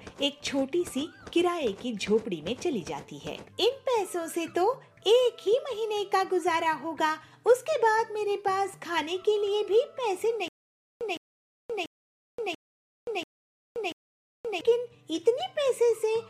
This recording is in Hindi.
एक छोटी सी किराए की झोपड़ी में चली जाती है इन पैसों से तो एक ही महीने का गुजारा होगा उसके बाद मेरे पास खाने के लिए भी पैसे नहीं लेकिन इतने पैसे से